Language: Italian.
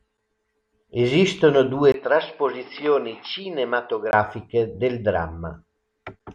Esistono due trasposizioni cinematografiche del dramma.